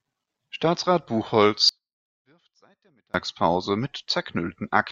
Staatsrat Buchholz Mittagspause mit zerknüllten